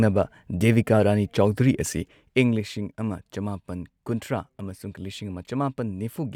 ꯈꯪꯅꯕ ꯗꯦꯕꯤꯀꯥ ꯔꯥꯅꯤ ꯆꯧꯙꯨꯔꯤ ꯑꯁꯤ ꯏꯪ ꯂꯤꯁꯤꯡ ꯑꯃ ꯆꯃꯥꯄꯟ ꯀꯨꯟꯊ꯭ꯔꯥ ꯑꯃꯁꯨꯡ ꯂꯤꯁꯤꯡ ꯑꯃ ꯆꯃꯥꯄꯟ ꯅꯤꯐꯨꯒꯤ